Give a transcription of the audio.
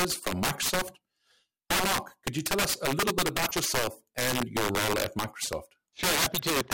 from Microsoft. Hello, Marc. Could you tell us a little bit about yourself and your role at Microsoft? Sure, happy to.